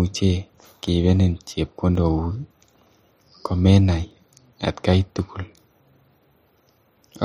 imuche keibenin chebkondok kug ih, komenai at Gai tugul,